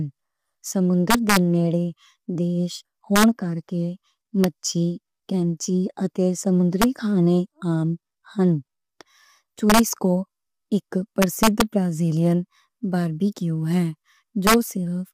سمندر دے نیڑے دیش ہون کرکے مچھّی، جھینگے اتے سمندری کھانے عام ہن۔ چُرّاسکو اک برازیلین باربیکیو ہے، جو